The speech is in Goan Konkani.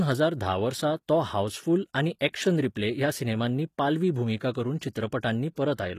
हजार धा वर्सा तो हावसफुल आनी ऍक्शन रिप्ले ह्या सिनेमांनी पालवी भुमिका करून चित्रपटांनी परत आयलो.